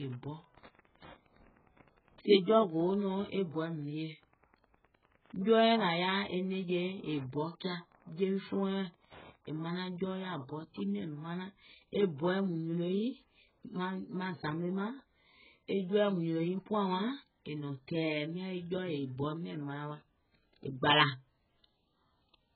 Sèè jɔɔ go nɔ̀ŋ e bɔ mìŋ mie. Jɔɔɛ̀ nàŋ nɛ̀ŋje yèè bɔ kià. Je wi fuɔŋ wɛɛ̀ŋ è manaŋ jɔɔ yaȧ bɔ, tii miàŋ manaŋ, e bɔɛ̀ nyùnò nyiìŋ maŋ zamee màŋ, e jɔɔɛ̀ nyùnò niìŋ pɔ̀ɔ̀ŋwààŋ è nɔ̀ŋ tɛ̀ɛ̀, miàŋ e jɔɔ yèè bɔ miàŋ manaŋ wa yèè gbàlà.